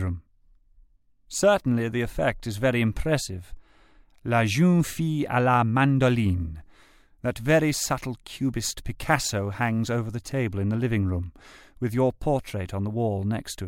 Certainly, the effect is very impressive. La jeune fille à la mandoline. That very subtle cubist Picasso hangs over the table in the living room, with your portrait on the wall next to